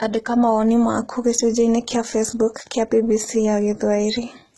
Andĩka mawoni maku gĩcunjĩ-inĩ kĩa Facebook kĩa BBC ya Gĩthwaĩri.